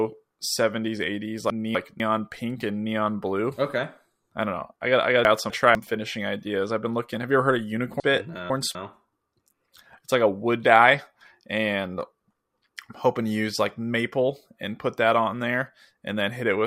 70s 80s like neon pink and neon blue okay i don't know i got i got to try out some finishing ideas i've been looking have you ever heard of unicorn spit no it's like a wood dye and i'm hoping to use like maple and put that on there and then hit it with